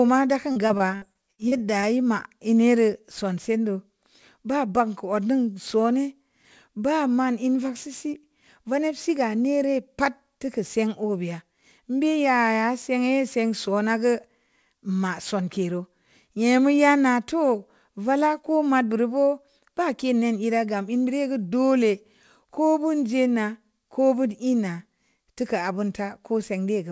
oma dukun gaba yada nyema lniru sonsindu ba banku odun sone ba man lvang sisi vanabsi ganeri pat tuku sun obiya nbiya ya sinyi sin so nagu ma sun keru nyemi yana to vala kumat durbo ba kenin nyera gam nyeri dole ko bun jinna ko vud-e-na tuka abunta ko sandi a